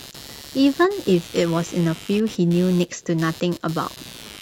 even if IT was in A field he knew next to nothing about